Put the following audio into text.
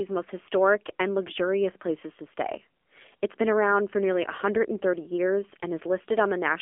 most historic and luxurious places to stay. It's been around for nearly 130 years and is listed on the National